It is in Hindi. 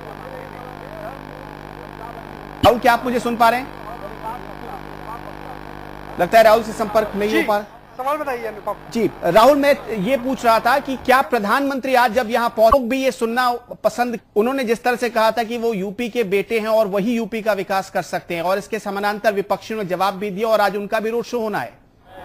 राहुल क्या आप मुझे सुन पा रहे हैं लगता है राहुल से संपर्क नहीं हो पा सवाल बताइए जी राहुल मैं ये पूछ रहा था कि क्या प्रधानमंत्री आज जब यहाँ पहुंचेंगे लोग भी ये सुनना पसंद उन्होंने जिस तरह से कहा था कि वो यूपी के बेटे हैं और वही यूपी का विकास कर सकते हैं और इसके समानांतर विपक्षियों ने जवाब भी दिया और आज उनका भी रोड शो होना है